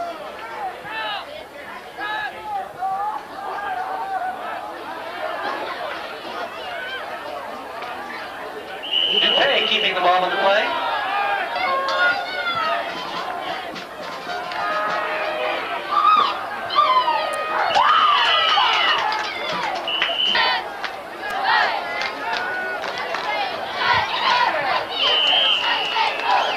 ball in play.